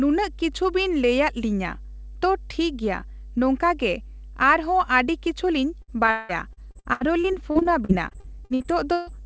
ᱱᱩᱱᱟᱹᱜ ᱠᱤᱪᱷᱩ ᱵᱤᱱ ᱞᱟᱹᱭᱟᱫ ᱞᱤᱧᱟᱹ᱾ ᱛᱚ ᱴᱷᱤᱠᱜᱮᱭᱟ, ᱱᱚᱝᱠᱟ ᱜᱮ ᱟᱨᱦᱚ ᱟᱹᱰᱤ ᱠᱤᱪᱷᱩᱞᱤᱧ ᱵᱟᱲᱟᱭᱟ ᱟᱨᱚᱞᱤᱧ ᱯᱷᱳᱱᱟᱵᱤᱱᱟ, ᱱᱤᱛᱳᱜ ᱫᱚ